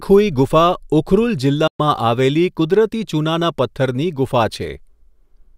ગુફા ઉખરૂલ જિલ્લામાં આવેલી કુદરતી ચૂનાના પથ્થરની ગુફા છે.